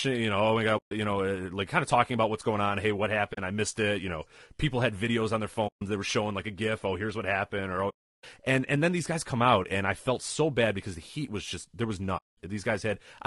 You know, oh my god, you know, uh, like kind of talking about what's going on. Hey, what happened? I missed it. You know, people had videos on their phones. They were showing like a GIF. Oh, here's what happened. Or oh, and and then these guys come out, and I felt so bad because the heat was just there was none. These guys had. I